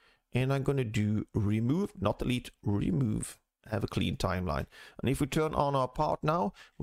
and I'm going to do remove, not delete, remove. Have a clean timeline. And if we turn on our part now,